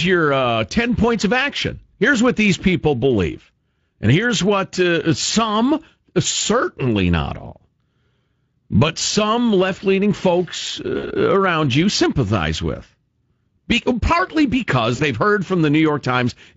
your uh, 10 points of action. Here's what these people believe. And here's what uh, some, certainly not all, but some left leaning folks uh, around you sympathize with. Be- partly because they've heard from the New York Times